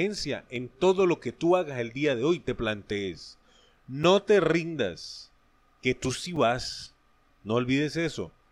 diferencia en todo lo que tú hagas el día de hoy te plantees. No te rindas, que tú sí vas. No olvides eso.